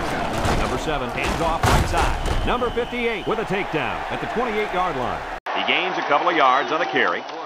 Number seven hands off right side. Number 58 with a takedown at the 28-yard line. He gains a couple of yards on the carry.